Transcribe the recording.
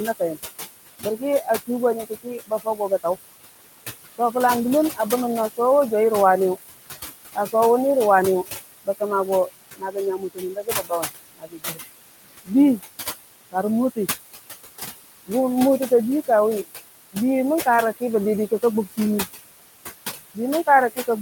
da kaiyin bərki a chu go yənggəki ba fau go nagə tau to a Fula dəllona bəmmən na sowe, jwai rə waniyu, a sowe nii rə waniyu, bə kəmma go nogə nyamutinən digəbə bauwun na gə jirən, bii karə mwote gu mwotəta bii kawi bii mən kare ihi bə diidii, kəka gug suni, bii mən kare ki kə gʊg